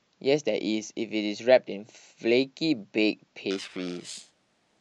yes there is if it's wrapped in flaky bake pastries